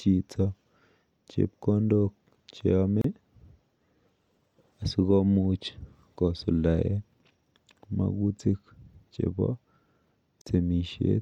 chito chepkondok cheyome asikomuch kosuldae makutik chepo temishet.